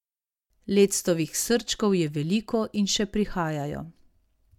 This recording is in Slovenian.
Lectovih srčkov je veliko in še prihajajo.